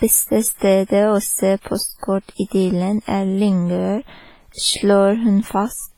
beste stedet å se postkort-idyllen, er Lyngør, slår hun fast.